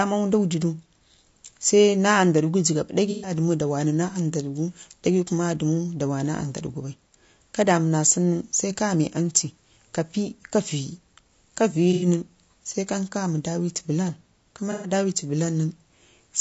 mau nda wəjidu sai naa aandadgu jigab dagai dəmmu da wanyi naa aandadgu ka damu naa sunu nən sai kame aan ci ka pii ka vəyi ka vəyudu nən sai kami dawi ci bəlan kamana dawi ci bəlan nən